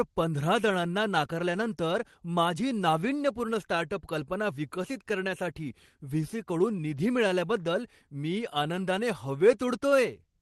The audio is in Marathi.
पंधरा जणांना नाकारल्यानंतर माझी नाविन्यपूर्ण स्टार्टअप कल्पना विकसित करण्यासाठी व्ही. सी. कडून निधी मिळाल्याबद्दल मी आनंदाने हवेत उडतोय.